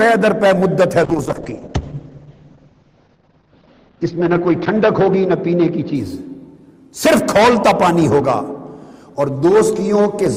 पै दर पै मुद्दत है दो की इसमें ना कोई ठंडक होगी ना पीने की चीज सिर्फ खोलता पानी होगा और दोस्तियों के